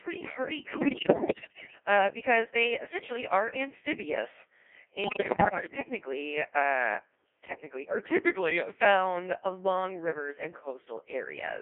pretty hardy creatures uh, because they essentially are amphibious and are technically, uh, technically or typically found along rivers and coastal areas.